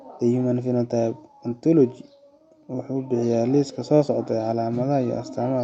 The Human Phenotype Ontology wuxuu bixiyaa liiska soo socda ee calaamadaha iyo astaamaha